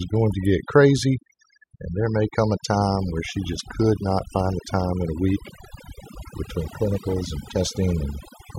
going to get crazy, and there may come a time where she just could not find the time in a week between clinicals and testing and